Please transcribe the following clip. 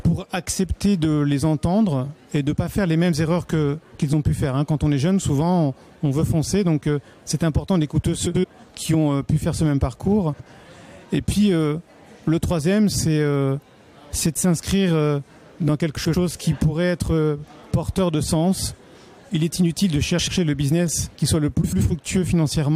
pour accepter de les entendre et de ne pas faire les mêmes erreurs qu'ils ont pu faire. Hein. Quand on est jeune, souvent, on, on veut foncer, donc c'est important d'écouter ceux qui ont pu faire ce même parcours. Et puis, le troisième, c'est de s'inscrire dans quelque chose qui pourrait être porteur de sens. Il est inutile de chercher le business qui soit le plus fructueux financièrement.